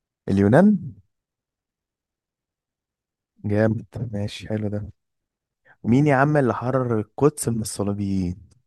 اليونان جامد ماشي حلو ده مين يا عم اللي حرر القدس من الصليبيين